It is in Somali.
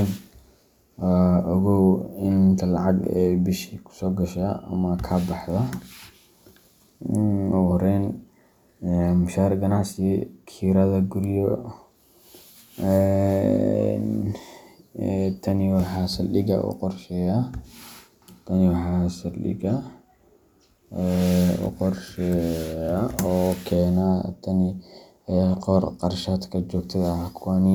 ogow inta lacag ah ee aad bishii soo gasho ka timid mushaar, ganacsi, kirada guryo, iwaran Tani waa saldhigga qorshahaaga. Qor Kharashaadka Joogtada ah Kuwani